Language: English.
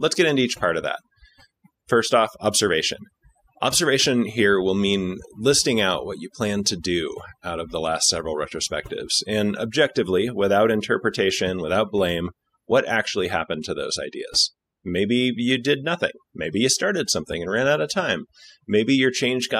let's get into each part of that. First off, observation. Observation here will mean listing out what you plan to do out of the last several retrospectives, and objectively, without interpretation, without blame, what actually happened to those ideas. Maybe you did nothing. Maybe you started something and ran out of time. Maybe your change got